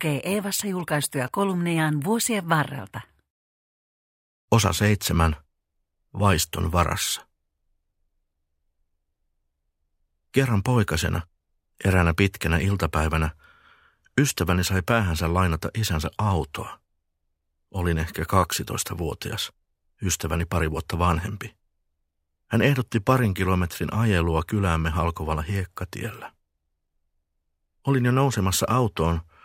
lukee Eevassa julkaistuja kolumnejaan vuosien varrelta. Osa seitsemän. Vaiston varassa. Kerran poikasena, eräänä pitkänä iltapäivänä, ystäväni sai päähänsä lainata isänsä autoa. Olin ehkä 12-vuotias, ystäväni pari vuotta vanhempi. Hän ehdotti parin kilometrin ajelua kyläämme halkovalla hiekkatiellä. Olin jo nousemassa autoon,